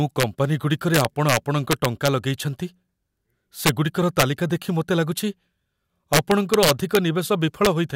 କମ୍ପାନୀଗୁଡ଼ିକରେ ଆପଣ ଆପଣଙ୍କ ଟଙ୍କା ଲଗେଇଛନ୍ତି, ସେଗୁଡ଼ିକର ତାଲିକାଦେଖି ମୋତେ ଲାଗୁଛି, ଆପଣଙ୍କର ଅଧିକ ନିବେଶ ବିଫଳ